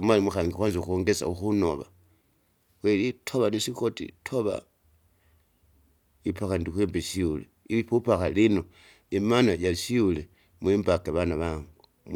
umwalimu akangi ikwanza ukungesa ukunova, kweli litova lisikoti towa, ipaka ndikwimba isyule, ilipupaka lino limana jashule, mwimbake vana vangu,